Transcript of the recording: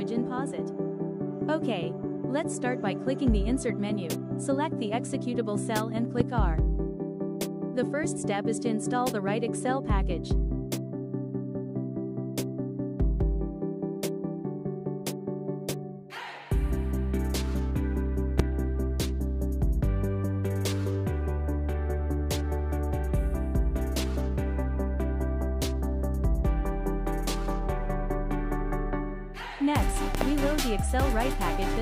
in POSIT. Okay, let's start by clicking the Insert menu, select the executable cell and click R. The first step is to install the writexl package. download the Excel Write package that